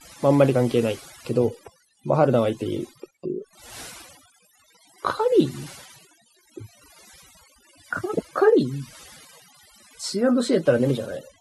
まああんまり関係ないけど、まあ春菜はいていいって。カリンカカリン ?C&C やったら寝るじゃないの。